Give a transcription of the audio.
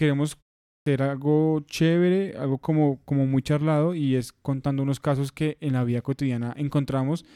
queremos hacer algo chévere, algo como, como muy charlado y es contando unos casos que en la vida cotidiana encontramos